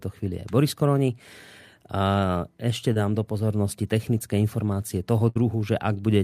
tejto chvíli aj Boris Koroni. A ešte dám do pozornosti technické informácie toho druhu, že ak budete